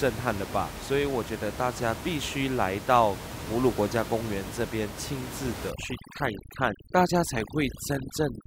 震撼了吧。所以我觉得大家必须来到母乳国家公园这边亲自的去看一看，大家才会真正